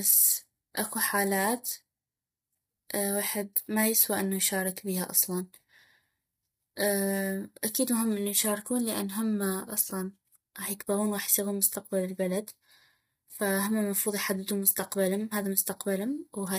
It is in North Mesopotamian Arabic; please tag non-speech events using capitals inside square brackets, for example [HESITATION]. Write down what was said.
بس اكو حالات ويحد ما يسوى انو يشارك بيها اصلا [HESITATION] اكيد مهم انو يشاركون لان هما اصلا غاح يكبغون غاح يصيغون مستقبل البلد فهما المفروض يحددون مستقبلم هذا مستقبلم وهاي